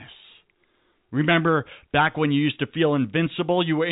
Remember back when you used to feel invincible, you were in